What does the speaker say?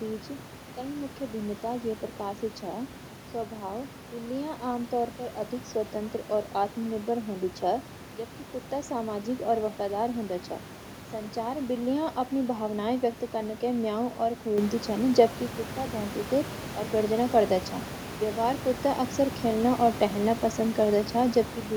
बीच कई मुख्य भिन्नता ये प्रकार सी छ: स्वभाव: बिल्लियाँ आमतौर पर अधिक स्वतंत्र और आत्मनिर्भर हों दी छ, जबकि कुत्ता सामाजिक और वफादार हों दा छ। संचार: बिल्लियाँ अपनी भावनाएँ व्यक्त कन के म्याऊं और घुरंदी छ, जबकि कुत्ता भौंकी क और गर्ज़न करदा